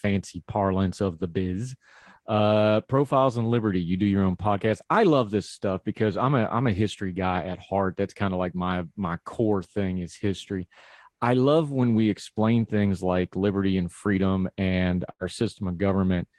fancy parlance of the biz. Uh, Profiles in Liberty. You do your own podcast. I love this stuff because I'm a I'm a history guy at heart. That's kind of like my my core thing is history. I love when we explain things like liberty and freedom and our system of government